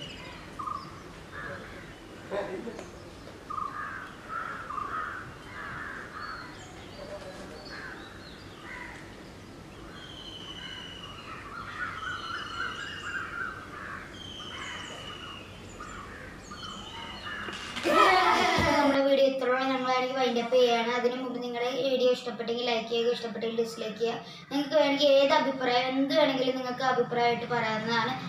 വേണമെങ്കിൽ wind up ചെയ്യാണ് അതിനു മുമ്പ് നിങ്ങളുടെ വീഡിയോ ഇഷ്ടപ്പെട്ടെങ്കിൽ ലൈക്ക് ചെയ്യുക ഇഷ്ടപ്പെട്ടെങ്കിൽ ഡിസ്ലൈക്ക് ചെയ്യുക നിങ്ങൾക്ക് വേണമെങ്കിൽ ഏത് അഭിപ്രായം എന്ത് വേണമെങ്കിലും നിങ്ങൾക്ക് അഭിപ്രായമായിട്ട് പറയാവുന്നതാണ്